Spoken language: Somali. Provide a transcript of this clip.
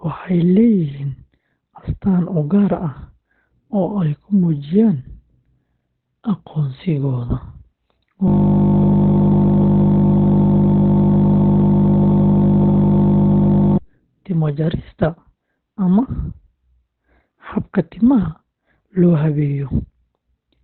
waxay leyixiin astaan ugar ah oo ay kumujiyaan agonsigoda timo jarista ama habka timaha lohabeyo,